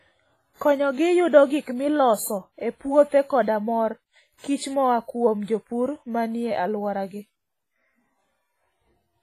Konyogi yudo gik miloso e puothe koda mor kich moa kuom jopur manie alworagi.